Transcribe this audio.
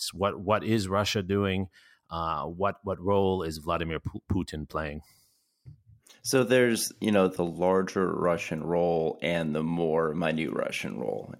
What what is Russia doing? Uh, what what role is Vladimir Putin playing? So there's, you know, the larger Russian role and the more minute Russian role.